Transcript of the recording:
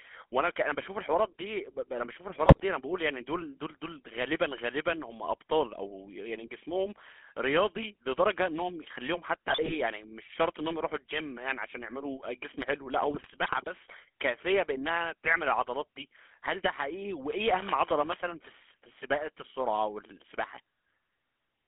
وانا ك... انا بشوف الحوارات دي ب... ب- انا بشوف الحوارات دي انا بقول يعني دول دول دول غالبا غالبا هم ابطال او يعني جسمهم رياضي لدرجه انهم يخليهم حتى ايه يعني مش شرط انهم يروحوا الجيم يعني عشان يعملوا جسم حلو لا هو السباحه بس كافيه بانها تعمل العضلات دي هل ده حقيقي وايه اهم عضله مثلا في الس... في السباقات السرعه والسباحه